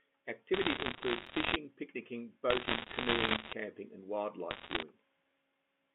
Activities include fishing, picnicking, boating, canoeing, camping and wildlife viewing.